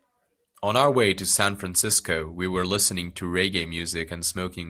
On our way to San Francisco, we were listening to reggae music and smoking